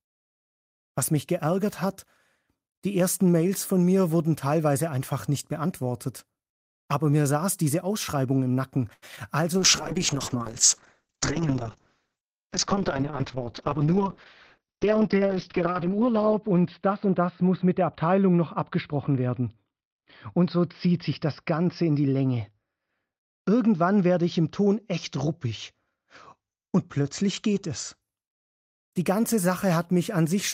Was mich geärgert hat, die ersten Mails von mir wurden teilweise einfach nicht beantwortet. Aber mir saß diese Ausschreibung im Nacken, also schreibe ich nochmals, drängender. Es kommt eine Antwort, aber nur der und der ist gerade im Urlaub und das und das muss mit der Abteilung noch abgesprochen werden. Und so zieht sich das Ganze in die Länge. Irgendwann werde ich im Ton echt ruppig. Und plötzlich geht es. Die ganze Sache hat mich an sich